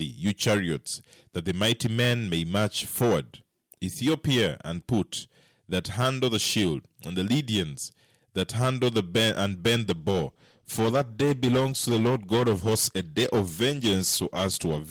you chariots, that the mighty men may march forward. Ethiopia and Put that handle the shield, and the Lydians that handle the bend and bend the bow. For that day belongs to the Lord God of hosts, a day of vengeance so as to